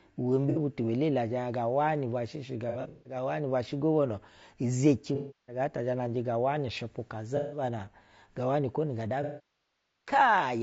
Uwɛnbe? Butu be lele zhɛ hiɛŋ ga wani ubwa shɛ shugaban kasa, ga wani ubwa shɛ governo. Izeci ganɛta ɛ zhɛ na njɛ ga wani ishɛ kazaba nag a wani gondu na ba kaai!